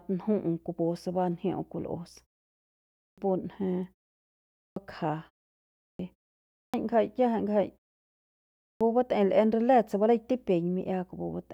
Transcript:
nju'u kupu se ba njiu'u kul'us punje pu bakja maiñ ngja kiajai ngjai kupu batei l'en re let se baleik tipiñ mi'ia kupu batei